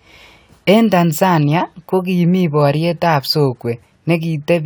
en tanzania ko kimi poriet ap sokwe ne kitepi